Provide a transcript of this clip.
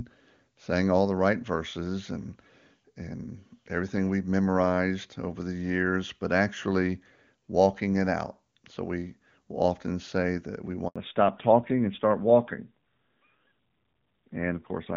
saying all the right verses and and everything we've memorized over the years, but actually walking it out. So we will often say that we want to stop talking and start walking. And of course, I